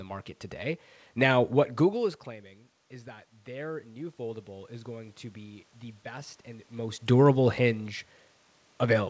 the market today. Now, what Google is claiming is that their new foldable is going to be the best and most durable hinge available.